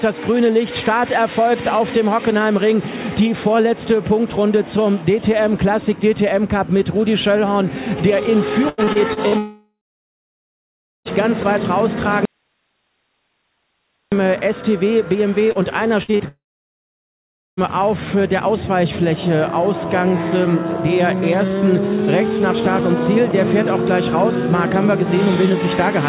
das grüne Licht. Start erfolgt auf dem Hockenheimring. Die vorletzte Punktrunde zum DTM Classic DTM Cup mit Rudi Schöllhorn, der in Führung geht sich ganz weit raustragen. im äh, STW BMW und einer steht auf der Ausweichfläche ausgangs ähm, der ersten rechts nach Start und Ziel. Der fährt auch gleich raus. Mark haben wir gesehen, um wen es sich da